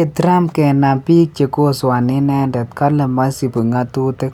Trump kenam biik che kosoani inende kale maisubi ng'atutik